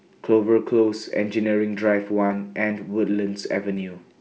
Clover Close Engineering Drive one and Woodlands Avenue